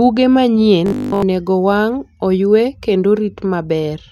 Buge manyien onego owang', oywe, kendo orit maber.